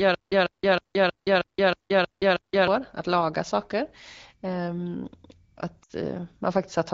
göra år, att laga saker. Um, att uh, man faktiskt har